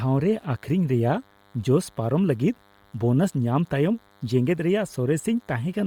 ᱴᱷᱟᱶᱨᱮ ᱟᱹᱠᱷᱨᱤᱧ ᱨᱮᱭᱟᱜ ᱡᱚᱥ ᱯᱟᱨᱚᱢ ᱞᱟᱹᱜᱤᱫ ᱵᱳᱱᱟᱥ ᱧᱟᱢ ᱛᱟᱭᱚᱢ ᱡᱮᱜᱮᱫ ᱨᱮᱭᱟᱜ ᱥᱚᱨᱮᱥᱤᱧ ᱛᱟᱦᱮᱸ ᱠᱟᱱᱟ